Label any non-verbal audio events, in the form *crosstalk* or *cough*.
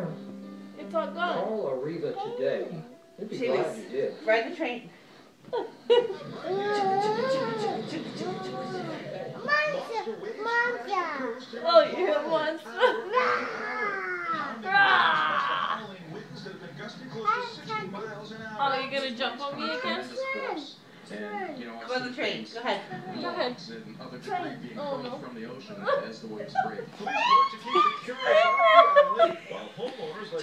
It's all gone. Call Arriva today. she was Ride the train. Oh, you have oh, you gonna jump on me again? And, you know, I've seen the Go ahead. Go ahead. And other debris being oh, no. from the ocean as the waves break. *laughs*